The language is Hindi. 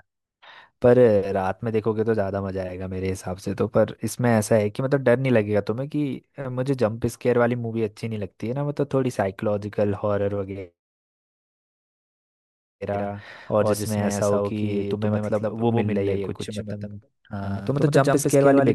पर रात में देखोगे तो ज़्यादा मज़ा आएगा मेरे हिसाब से तो पर इसमें ऐसा है कि मतलब डर नहीं लगेगा तुम्हें कि अ, मुझे जंप स्केयर वाली मूवी अच्छी नहीं लगती है ना मतलब थोड़ी साइकोलॉजिकल हॉरर वगैरह और जिसमें ऐसा हो कि तुम्हें मतलब वो मिल रही है कुछ मतलब हाँ तो मतलब जंप स्केयर वाली